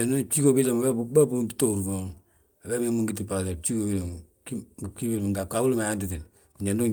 ma bjígo billi ma bee untita húr foloŋ, a beebi biñaŋ ma ngiti base mo nga a bgabilo ayaantini, jandu